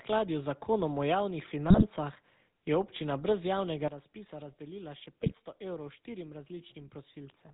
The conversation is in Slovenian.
neskladju z zakonom o javnih financah je občina brez javnega razpisa razdelila še petsto evrov štirim različnim prosilcem.